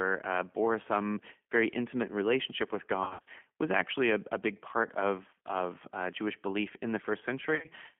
uh, bore some very intimate relationship with God was actually a, a big part of, of uh, Jewish belief in the first century.